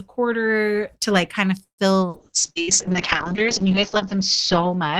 a quarter to like kind of fill space in the calendars. And you guys loved them so